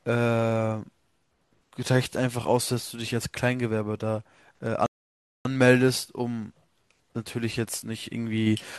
äh, reicht einfach aus, dass du dich als Kleingewerbe da äh, anmeldest, um natürlich jetzt nicht irgendwie